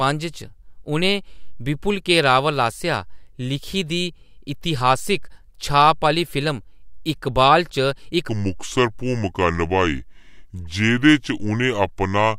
पंज च, उʼनें विपुल के . रावल आसेआ लिखी दी इतिहासक छाप आह्‌‌‌ली फिल्म इकबाल च इक मुखसर भूमका नभाई, जेह्‌‌‌दे च उʼनें अपना